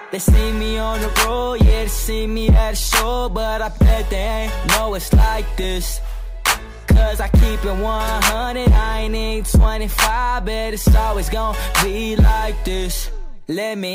they see me on the road, yeah, they see me at a show But I bet they ain't know it's like this Cause I keep it 100, I ain't need 25 But it's always gonna be like this Let